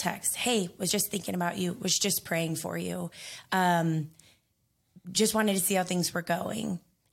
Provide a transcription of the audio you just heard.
texts. Hey, was just thinking about you, was just praying for you. Um, just wanted to see how things were going.